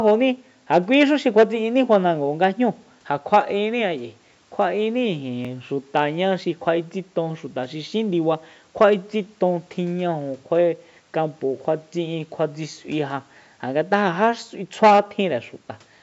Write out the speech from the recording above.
kjuajoní ja kuixu xi kjuatsi'ini fanango nga jñúu ja kjua'eni kjua'eni ijin xutaña xi kjua'e tsiton xuta xi xín diba kjua'e tsiton tji'ñaju kjua'e kampo kjua'e tsi'in kjua tsis'uija ja ngat'a ja s'ui tsjua tjinre xuta